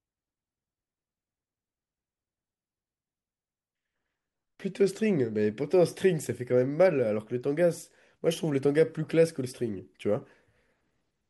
Plutôt string, mais pourtant string ça fait quand même mal, alors que le tanga, c'est- moi je trouve le tanga plus classe que le string, tu vois?